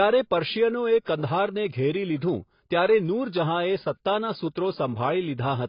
જ્યારે પર્શિયનોએ કંદહારને ઘેરી લીધું, ત્યારે નૂરજહાંએ સત્તાનાં સુત્રો સંભાળી લીધાં